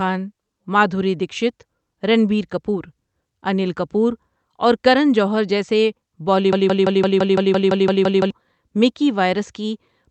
خان، مادھوری دکشت، رنبیر کپور، انیل کپور اور کرن جوہر جیسے بالی مکی وائرس کی